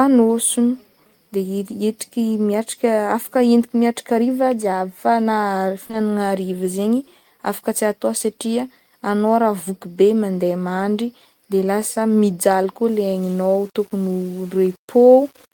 fanôsogno de enti- entiky miatrika afaka entiky miatrika hariva jiaby fa na ny fihignana hariva zaigny afaka tsy atao satria anao raha voky be mandeha mandry de lasa mijaly koa le aigninao tokony ho repos o lasa